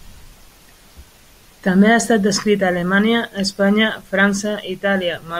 També ha estat descrita a Alemanya, Espanya, França, Itàlia,